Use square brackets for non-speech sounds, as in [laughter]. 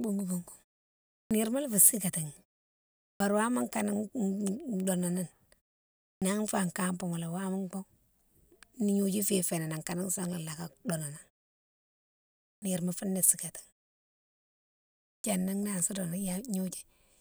bougou boukou, nire ma fé sagatine bari wama ikane dounouni na fa kampe malé wama boughe, gnodiou fé fénan nan ikane soune né laka dounou nan, nirema founé sigatine. Diani nasa dounou, [unintelligible]